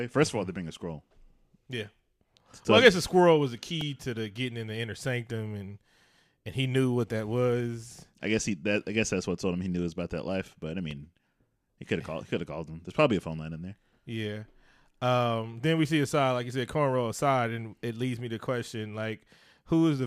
First of all, they bring a scroll. Yeah. So, well, I guess the squirrel was the key to the getting in the inner sanctum, and and he knew what that was. I guess he that I guess that's what told him he knew was about that life. But I mean, he could have called. He Could have called him. There's probably a phone line in there. Yeah. Um, then we see Asad, like you said, cornrow Asad, and it leads me to question like, who is the